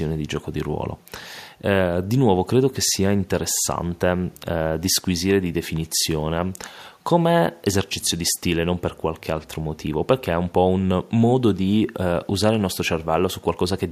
di gioco di ruolo. Eh, di nuovo credo che sia interessante eh, disquisire di definizione come esercizio di stile, non per qualche altro motivo, perché è un po' un modo di eh, usare il nostro cervello su qualcosa che